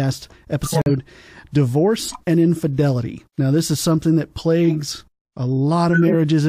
episode, divorce and infidelity. Now this is something that plagues a lot of marriages